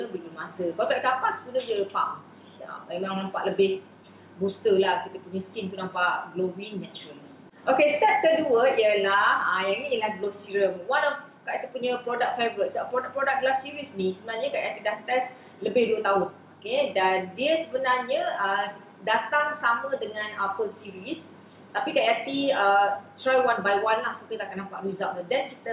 bila masa. Kalau tak ada kapas, guna je pumps. Ya, memang nampak lebih booster lah kita punya skin tu nampak glowing naturally. Okay, step kedua ialah, ha, yang ni ialah glow serum. One of Kak Yati punya produk favourite. Sebab so, produk-produk glass series ni sebenarnya Kak Yati dah test lebih 2 tahun. Okay, dan dia sebenarnya uh, datang sama dengan Apple series. Tapi Kak Yati uh, try one by one lah supaya kita akan nampak result dia. Then kita